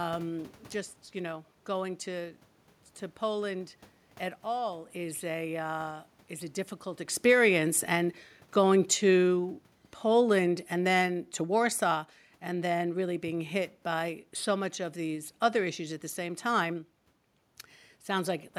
Um, just you know, going to to Poland at all is a uh, is a difficult experience, and going to Poland and then to Warsaw and then really being hit by so much of these other issues at the same time sounds like,